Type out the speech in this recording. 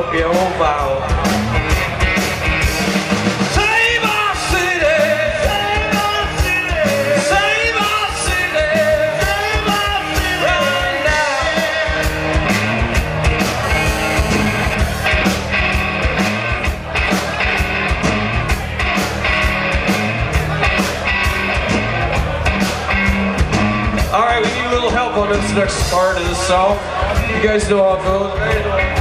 up your vow. All right, we need a little help on this next part of the song. You guys know how I